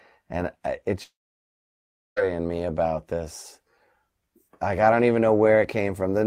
and it story in me about this like I don't even know where it came from. The